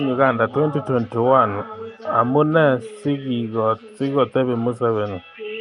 eng Uganda 2021: Amune sikikotepi Museveni?